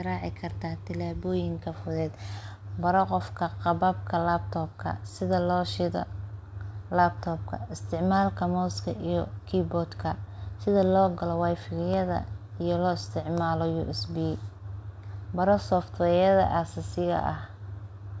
raci karta tilaboyinka fuded baro qofka qababka laptopka , sidha loo shidaa laptopka, isticmalka Mouseka iyo Keyboardka , sidha logala wifiyada iyo lo isticmala USB , baro softweyada asasiga ah